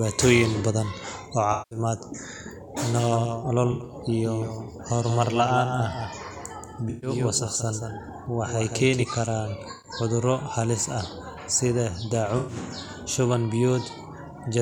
dhibaatooyin badan oo caafimaad, nolol iyo horumar la’aan ah. Biyo wasakhaysan waxay keenaan cudurro halis ah sida daacuun, shuban-biyood,